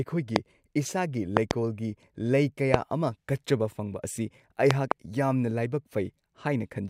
ꯑꯩꯈꯣꯏꯒꯤ ꯏꯁꯥꯒꯤ ꯂꯩꯀꯣꯜꯒꯤ ꯂꯩ ꯀꯌꯥ ꯑꯃ ꯀꯠꯆꯕ ꯐꯪꯕ ꯑꯁꯤ ꯑꯩꯍꯥꯛ ꯌꯥꯝꯅ ꯂꯥꯢꯕꯛ ꯐꯩ ꯍꯥꯏꯅ ꯈꯟꯖꯩ